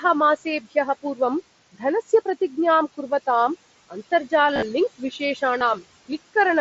मासेभ्यः पूर्वं धनस्य प्रतिज्ञां कुर्वताम् अन्तर्जाललिङ्क् विशेषाणां क्लिक् करणम्